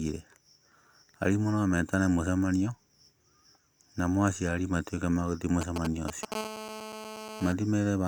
aarimũ no metane mũcemanio, namo aciari matuĩke ma gũthi mũcemanio ũcio, mathi methe